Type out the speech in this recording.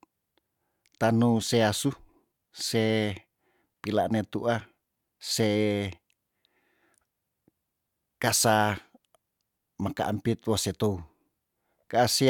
tanu se asu se pilane tuah se kasa mekaampit wa se tou kaasi